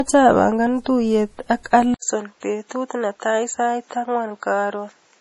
apangan tuiyet ak Allison betut netai sait ang'wan karon.